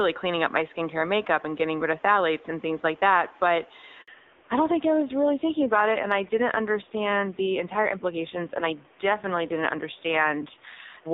cleaning up my skincare and makeup and getting rid of phthalates and things like that. But I don't think I was really thinking about it. And I didn't understand the entire implications. And I definitely didn't understand